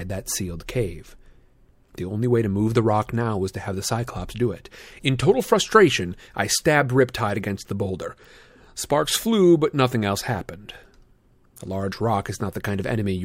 that sealed cave. The only way to move the rock now was to have the Cyclops do it. In total frustration, I stabbed Riptide against the boulder. Sparks flew, but nothing else happened. A large rock is not the kind of enemy you